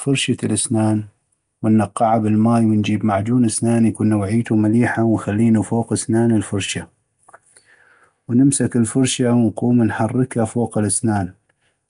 فرشة الاسنان ونقعا بالماي ، ونجيب معجون اسنان يكون نوعيتو مليحة ونخلينو فوق اسنان الفرشة ، ونمسك الفرشة ونقوم نحركا فوق الأسنان